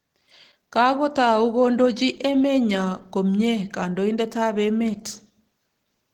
Kakotau kondochi emenyo komnye kandoindetap emet